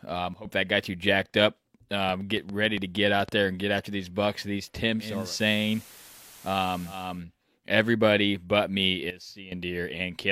Um, hope that got you jacked up. Um, get ready to get out there and get after these bucks. These temps are insane. Um, everybody but me is seeing deer and